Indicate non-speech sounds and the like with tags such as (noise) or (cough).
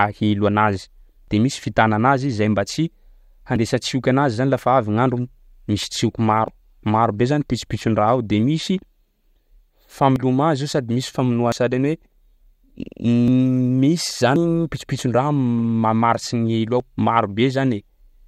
maha-elo anazy de misy fitana anazy zay mba tsy handesan-tsioky anazy zany lafa avy gn'andro misy tsioky maro. Marobe zany pitsopitson-draha ao de misy fameloma azy ao sady famonoa azy sahalan'ny hoe (hesitation) misy zany pitsopitson-draha (hesitation) mamaritsy ny elo ao, marobe zany e.